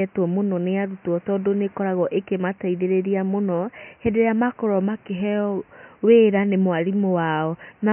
mũno nĩ arutwo tondũ nĩkoragwo ĩkĩmateithĩrĩria mũno, hĩndĩ ĩrĩa makorwo makĩheyo wĩra nĩ mwarimũ wao na